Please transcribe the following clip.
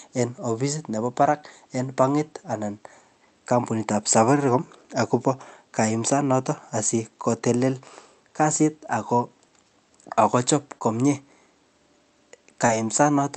en ofisit nebo barak en pangit anan kampunit ap safaricom akobo kaimsat notok asikotelel kasit ako akochop komyee kaimsat noton